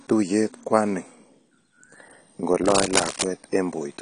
Katuiye kwaning�ng'koloe lakweet eng boito.